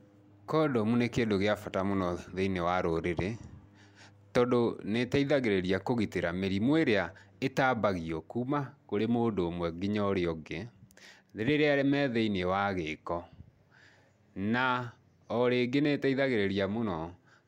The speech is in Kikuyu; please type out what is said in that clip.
Condom nĩ kĩndũ gĩa bata mũno mũtũrĩre-inĩ tondũ nĩ ĩteithagĩrĩria kũgitĩra mĩrimũ ĩrĩa ĩtambagio kuma kũrĩ mũndũ ũmwe nginya ũrĩa ũngĩ rĩrĩa me thĩiniĩ wa gĩĩko. Na o rĩngĩ nĩ ĩteithagĩrĩria mũno